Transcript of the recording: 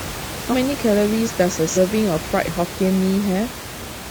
how many calories does a serving of Fried Hokkien Mee have